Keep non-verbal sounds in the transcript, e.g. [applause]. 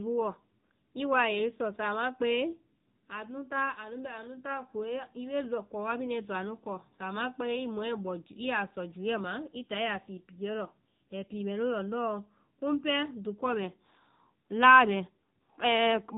boowɔ i woa a yɛi sɔ, [unintelligible] anu bɛ- anu ta koe, i bee kɔɔ wa bina i toa nu kɔ. Samaã kpɛe i mɔɛ bɔ i a sɔ juɛ ma, i ta i ya tii piɛ lɔ, ai pii mɛnu lɔŋ lɔɔ. Kumu pɛɛ dokɔ bɛ, laa bɛ, [hesitation]